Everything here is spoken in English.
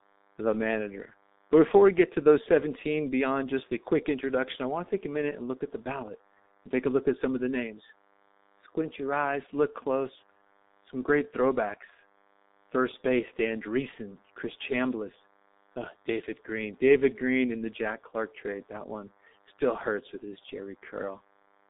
the manager. But before we get to those 17, beyond just the quick introduction, I want to take a minute and look at the ballot and take a look at some of the names. Squint your eyes, look close. Some great throwbacks. First base, Dan Driessen, Chris Chambliss, uh, David Green, David Green in the Jack Clark trade. That one still hurts with his Jheri curl.